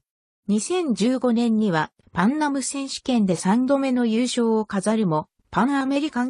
2015年にはパンナム選手権で3度目の優勝を飾るも、パンアメリカ